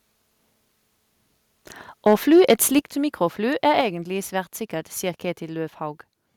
- Å fly et slikt mikrofly er egentlig svært sikkert, sier Ketil Løvhaug.